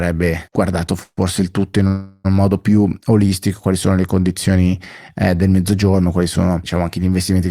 andrebbe guardato forse il tutto in un modo più olistico, quali sono le condizioni eh, del mezzogiorno, quali sono diciamo, anche gli investimenti che